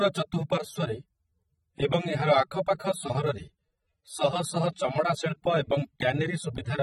ଚତୁଃପାର୍ଶ୍ୱରେ ଏବଂ ଏହାର ଆଖପାଖ ସହରରେ ଶହଶହ ଚମଡ଼ା ଶିଳ୍ପ ଏବଂ ଟ୍ୟାନେରୀ ସୁବିଧା